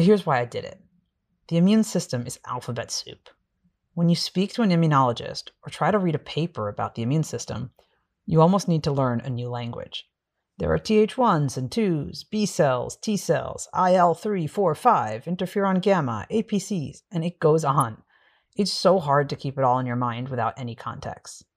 here's why I did it the immune system is alphabet soup. When you speak to an immunologist or try to read a paper about the immune system, you almost need to learn a new language. There are Th1s and 2s, B cells, T cells, IL 3, 4, 5, interferon gamma, APCs, and it goes on. It's so hard to keep it all in your mind without any context.